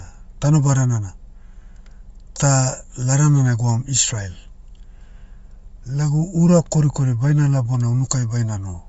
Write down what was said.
tanobadana na, tah ladana na egwaum israel. Lagu ura korikori bainala bona unukai baina noho.